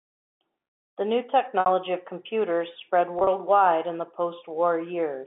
The new technology of computers spread worldwide in the post war years.